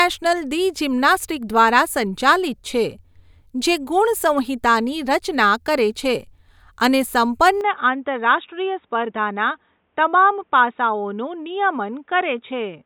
દી જિમનાસ્ટિક દ્વારા સંચાલિત છે, જે ગુણ સંહિતાની રચના કરે છે અને સંપન્ન આંતરરાષ્ટ્રીય સ્પર્ધાના તમામ પાસાઓનું નિયમન કરે છે.